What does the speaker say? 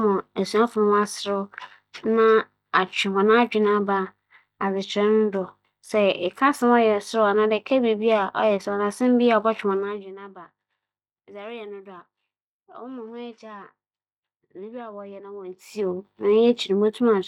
asaw ka ho na yɛdze atsentsen hɛn apͻw mu. ͻba no dɛm a, ntaa ma yenwie no, nna obia n'adwen efi adze kor a nna n'adwen wͻ do no do na ͻdze n'adwen bɛba ebetsim adze a yerusua no do, ͻno